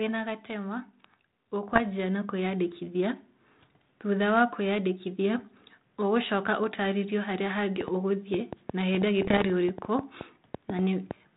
wĩna gatema, ũkwanjia na kwĩyandĩkithia, thutha wa kwĩyandĩkithia, ũgũcoka ũtarĩrio harĩa hangĩ ũgũthiĩ, na he ndagĩtarĩ ũrĩkũ, na nĩ